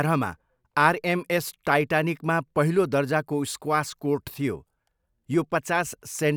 बाह्रमा R M S टाइटानिकमा पहिलो दर्जाको स्क्वास कोर्ट थियो, यो पचास